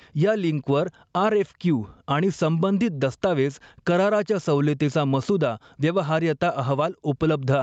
या लिंकवर आऱएफक्यू, आणि संबंधित दस्तावेज, कराराच्या सवलतीचा मसुदा, व्यवहार्यता अहवाल उपलब्ध